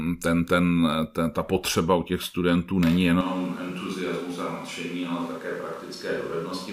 ten, ten, ten, ta potřeba u těch studentů není jenom entuziasmus a nadšení, ale také praktické dovednosti,